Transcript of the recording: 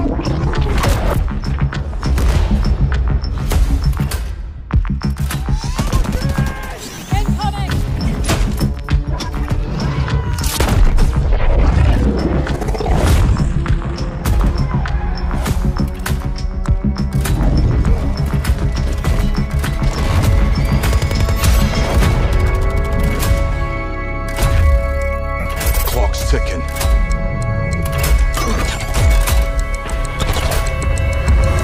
ticking.